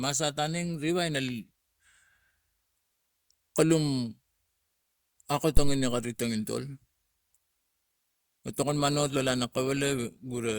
masat anange riwain ina kalum akotong neri tongitol na tokol manut lo lana kawala gura